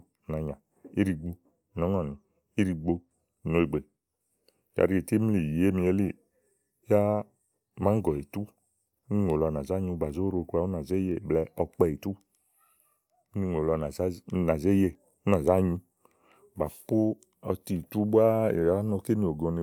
nàanyà, íɖigbo nɔ̀ɔ́ ŋɔ̀ni, íɖigbo nùegbè. kaɖi ìtímli yìiémi elíì yá màáŋgɔ̀ ìtù úni ùŋò lɔ nà zá nyu, bàzó ɖo kɔà ú nà zé yè blɛ̀ɛ ɔkpɛ ìtú úni ùŋò lɔ nà zé yè ú nà zá nyu, bà pó ɔti ìtú búá ì wàá nɔ kínì òwogo ni